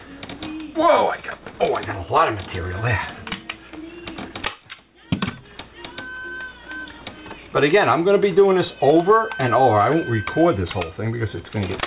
whoa, I got, oh, I got a lot of material there. But again, I'm going to be doing this over and over. I won't record this whole thing because it's going to